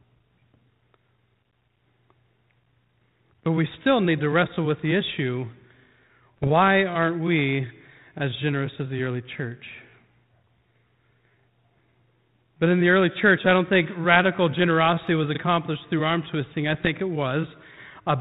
But we still need to wrestle with the issue why aren't we as generous as the early church? But in the early church, I don't think radical generosity was accomplished through arm twisting. I think it was a